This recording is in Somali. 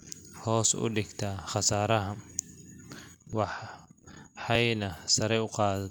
hoos u dhigtaa khasaaraha, waxayna sare u qaaddaa